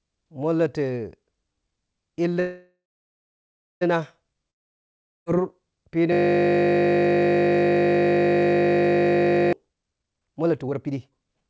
molo tae ilina wirpini molo to wirpiɗii